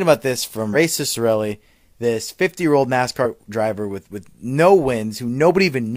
about this from Ray Ciccarelli, this 50 year old NASCAR driver with with no wins, who nobody even